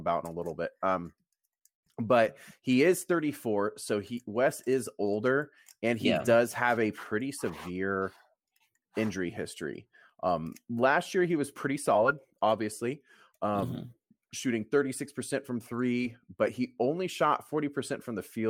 about in a little bit. Um, but he is 34, so he Wes is older and he yeah. does have a pretty severe injury history. Um, last year he was pretty solid, obviously. Um, mm-hmm. Shooting 36% from three, but he only shot 40% from the field